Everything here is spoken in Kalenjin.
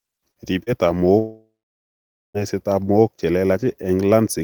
Ribeet ab mook kanyoiset ab mook chelelach eng' lancing